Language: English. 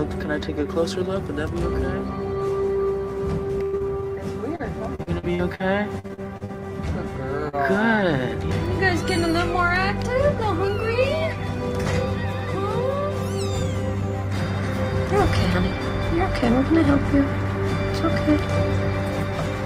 Can I take a closer look? Would that be okay? It's weird, You gonna be okay? Good girl. Good. You guys getting a little more active? A little hungry? Huh? You're okay, honey. You're okay. We're gonna help you. It's okay.